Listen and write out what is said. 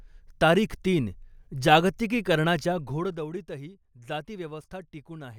तारीख तीन जागतिकीकरणाच्या घौडदौडीतही जातिव्यवस्था टिकून आहे.